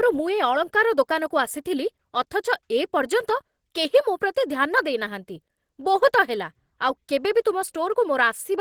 ମୁଁ ଏ ଅଳଙ୍କାର ଦୋକାନକୁ ଆସିଥିଲି, ଅଥଚ ଏ ପର୍ଯ୍ୟନ୍ତ କେହି ମୋ ପ୍ରତି ଧ୍ୟାନ ଦେଇନାହାନ୍ତି। ବହୁତ ହେଲା, ଆଉ କେବେ ବି ତୁମ ଷ୍ଟୋରକୁ ମୋର ଆସିବାର